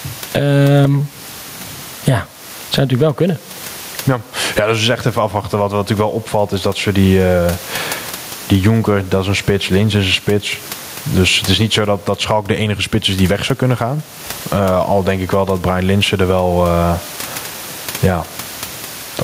Ehm, ja, zou natuurlijk wel kunnen. Ja, ja dat is echt even afwachten. Wat, wat natuurlijk wel opvalt is dat ze die, eh, die Jonker, dat is een spits, Lins is een spits. Dus het is niet zo dat, dat Schalk de enige spits is die weg zou kunnen gaan. Eh, al denk ik wel dat Brian Linsen er wel, eh, ja, dat